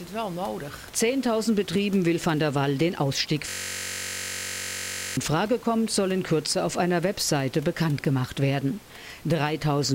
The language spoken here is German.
het wel nodig. 10.000 Betrieben will Van der Wal den Ausstieg in Frage kommt, soll in Kürze auf einer Webseite bekannt gemacht werden. 3.000